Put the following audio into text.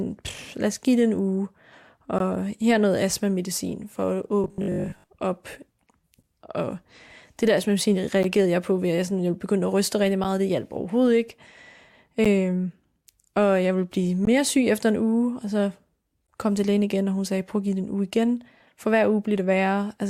pff, lad os give det en uge og her noget astmamedicin for at åbne op. Og det der astmamedicin reagerede jeg på ved, at jeg, sådan, jeg begyndte at ryste rigtig meget, det hjalp overhovedet ikke. Øhm, og jeg ville blive mere syg efter en uge, og så kom til lægen igen, og hun sagde, prøv at give den en uge igen. For hver uge blev det værre. Altså